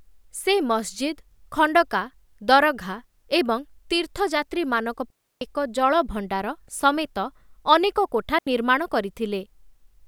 ସେ ମସଜିଦ, ଖଣ୍ଡକା (ମଠ), ଦରଘା (ପ୍ରଭାବଶାଳୀ ଲୋକଙ୍କ ମନ୍ଦିର କିମ୍ବା କବର) ଏବଂ ତୀର୍ଥଯାତ୍ରୀମାନଙ୍କ ଏକ ଜଳଭଣ୍ଡାର (ହାୱାଜ) ସମେତ ଅନେକ କୋଠା ନିର୍ମାଣ କରିଥିଲେ ।